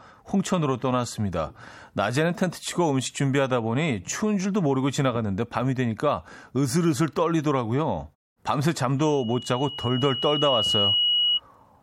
홍천으로 떠났습니다. 낮에는 텐트 치고 음식 준비하다 보니 추운 줄도 모르고 지나갔는데 밤이 되니까 으슬으슬 떨리더라고요. 밤새 잠도 못 자고 덜덜 떨다 왔어요.